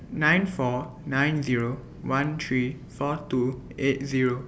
nine four nine Zero one three four two eight Zero